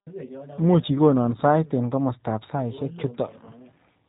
Muuch igonon sait eng komostab saishek chuto